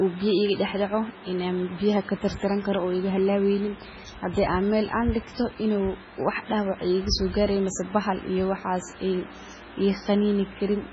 uu biya ii ga dax daco, bbioyaha katirtiranjkaor igahalaweynin. Hadi mel an digto dawac igasogareynin , bahal iyo waxs iga qaninio